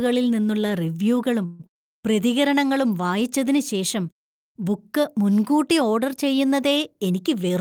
ആളുകളിൽ നിന്നുള്ള റിവ്യൂകളും പ്രതികരണങ്ങളും വായിച്ചതിന് ശേഷം ബുക്ക് മുൻകൂട്ടി ഓർഡർ ചെയ്യുന്നതേ എനിക്ക്